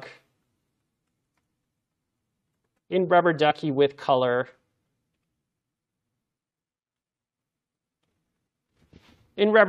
in rubber ducky with color. In rubber